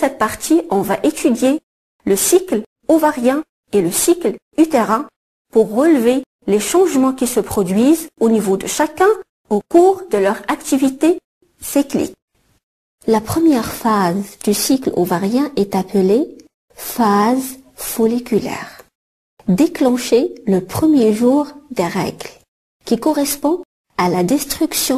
cette partie, on va étudier le cycle ovarien et le cycle utérin pour relever les changements qui se produisent au niveau de chacun au cours de leur activité cyclique. La première phase du cycle ovarien est appelée phase folliculaire, déclenchée le premier jour des règles, qui correspond à la destruction